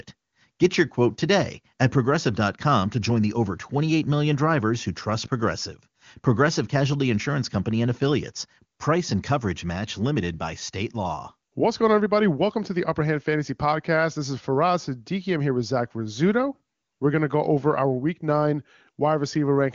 Get your quote today at progressive.com to join the over 28 million drivers who trust Progressive. Progressive Casualty Insurance Company and Affiliates. Price and coverage match limited by state law. What's going on, everybody? Welcome to the Upper Hand Fantasy Podcast. This is Faraz Siddiqui. I'm here with Zach Rizzuto. We're going to go over our week nine wide receiver rankings,